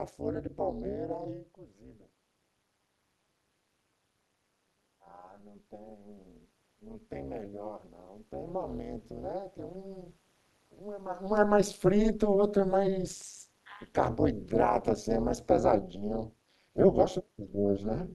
folha de palmeira e cozido. Ah, não tem, não tem melhor, não. Tem momento, né? Tem um, um é mais, um é mais frito, o outro é mais carboidrato, assim, é mais pesadinho. Eu gosto dos dois, né?